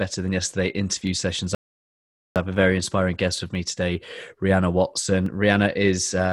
Better Than Yesterday interview sessions. I have a very inspiring guest with me today, Rihanna Watson. Rihanna is